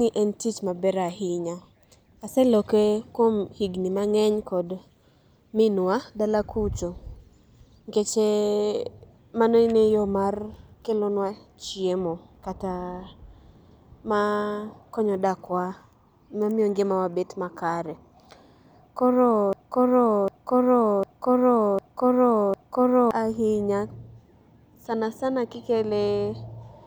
en tich maber ahinya aseloke kuom higni mang'eny kod minwa dala kucho. Nikech ee mano ne en yoo mar kelonwa chiemo. Kataa maa konyo dakwa ne miyo ngimawa bet makare. Koro ahinya sana sana kikelee